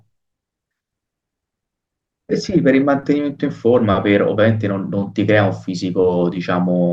Eh sì, per il mantenimento in forma, per, ovviamente non, non ti crea un fisico, diciamo,